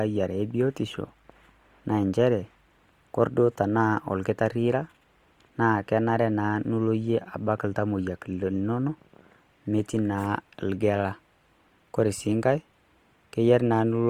ebiotisho na enchere Kore duo tanaa lkitarii ira naa kenare naa nilo iye abaki ltamoyia lino metii naa lgela, Kore sii nkae keyari naa nulo